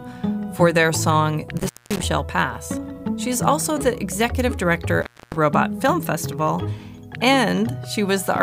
for their song Shall Pass. She's also the executive director Robot Film Festival, and she was the